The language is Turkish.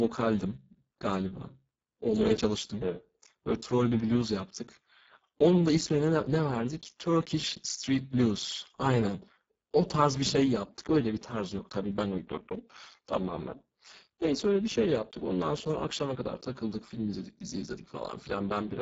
vokaldim galiba. Olmaya evet, çalıştım. Evet. Böyle troll bir blues yaptık. Onun da ismini ne, ne verdik? Turkish Street Blues. Aynen. O tarz bir şey yaptık. Öyle bir tarz yok tabii ben uydurdum. Tamamen. Neyse öyle bir şey yaptık. Ondan sonra akşama kadar takıldık, film izledik, dizi izledik falan filan. Ben